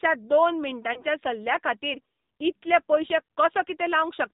दोन मिनटांच्या सल्ल्याखातीर इतले पयशे कसो कितें लावंक शकता